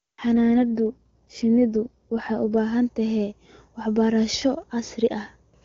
Xannaanada shinnidu waxay u baahan tahay waxbarasho casri ah.